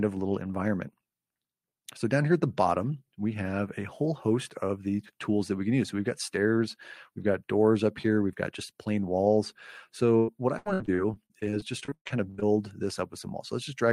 of little environment. So down here at the bottom, we have a whole host of the tools that we can use. So we've got stairs, we've got doors up here, we've got just plain walls. So what I want to do is just start to kind of build this up with some walls. So let's just drag